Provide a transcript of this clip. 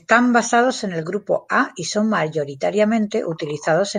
Están basados en el Grupo A y son mayoritariamente utilizados